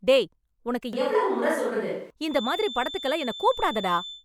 டேய், உனக்கு எவ்வளவு முறை சொல்றது.இந்த மாறி படத்துக்கெல்லாம் என்ன கூப்பிடாத, டா.